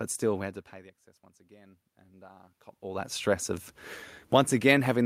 But still, we had to pay the excess once again and uh, cop all that stress of once again having